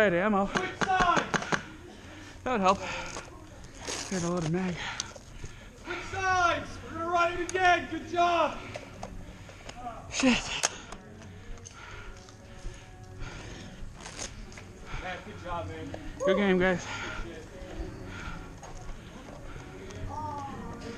had ammo. That would help. a mag. sides! We're gonna run it again! Good job! Shit. Yeah, good job, man. Good game, guys.